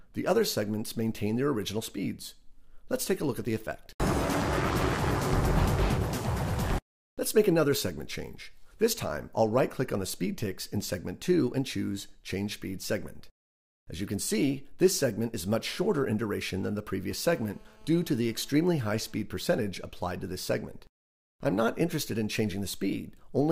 The other segments maintain their original speeds. Let's take a look at the effect. Let's make another segment change. This time, I'll right-click on the speed ticks in segment 2 and choose Change Speed Segment. As you can see, this segment is much shorter in duration than the previous segment due to the extremely high speed percentage applied to this segment. I'm not interested in changing the speed, only